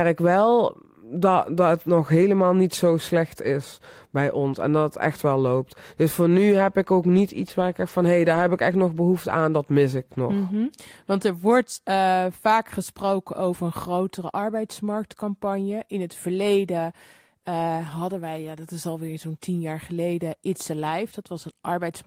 merk wel dat, dat het nog helemaal niet zo slecht is bij ons. En dat het echt wel loopt. Dus voor nu heb ik ook niet iets waar ik echt van... hé, hey, daar heb ik echt nog behoefte aan, dat mis ik nog. Mhm. Want er wordt eh, vaak gesproken over een grotere arbeidsmarktcampagne. In het verleden eh, hadden wij, ja, dat is alweer zo'n tien jaar geleden, It's Alive. Dat was een